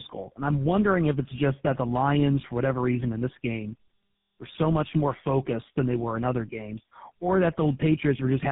gold. And I'm wondering if it's just that the Lions, for whatever reason in this game, were so much more focused than they were in other games, or that the Patriots were just